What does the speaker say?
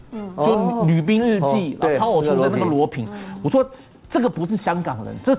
嗯，就女兵日记超我出生那个罗平。我说。这个不是香港人，这是